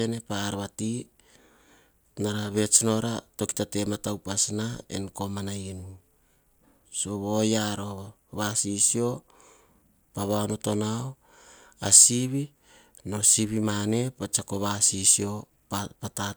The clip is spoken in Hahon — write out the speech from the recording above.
sene pah ar vat vene pah inu peara nara vets nora toh kita va owotona oyia tsa va onotoene. Oh sisio to va onotona oh sivi poh taba ve oh soap taba vamagava oh tsion ti